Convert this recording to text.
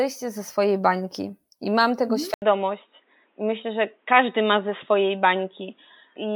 podejście ze swojej bańki. I mam tego mhm. świadomość. I myślę, że każdy ma ze swojej bańki.